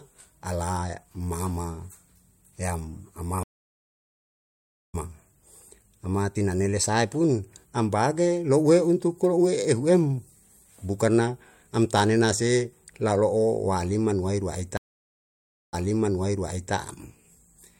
alae mama yam amam mati nanele sae pun am bage lo'ue untuk ro'ue ehu em bukan na am tane nase la lo'o waliman wae rua e ta'm